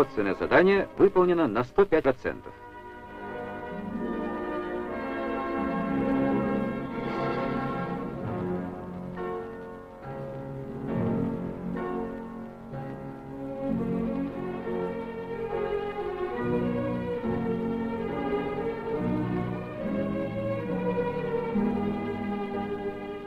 Производственное задание выполнено на 105%.